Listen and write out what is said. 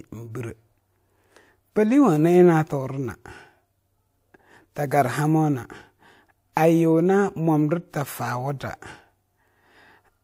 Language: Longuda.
birreme eing birre baleauwei na eing na turina ta gar hammona a yung na momdirta faawuda